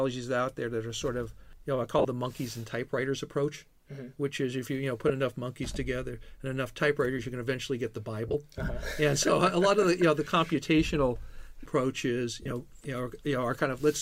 out there that are sort of you know I call the monkeys and typewriters approach, mm-hmm. which is if you you know put enough monkeys together and enough typewriters, you can eventually get the Bible. Uh-huh. And so a lot of the you know the computational approaches you know you know, you know are kind of let's